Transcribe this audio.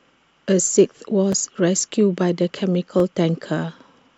A sixth was rescued by the chemical tanker